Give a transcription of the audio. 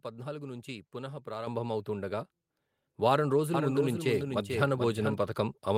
పధ్నాల్గు నుంచి పునః ప్రారంభమౌతుండగా, వారం రోజుల ముందు నుంచే మధ్యహ్న భోజన పధకం